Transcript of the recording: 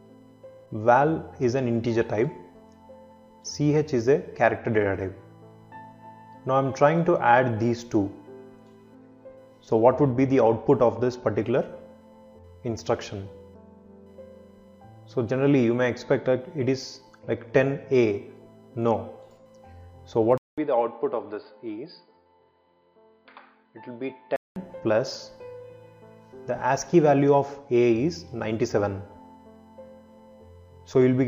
val is an integer type ch is a character data type now i'm trying to add these two so what would be the output of this particular instruction so generally you may expect that it is like 10A. No. So what would be the output of this is it will be 10 plus the ASCII value of A is 97. So you'll be